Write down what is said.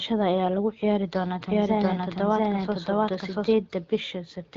laabashada ayaa lagu ciyaari doonaa Tanzania todobaadka soo socda 8-da bisha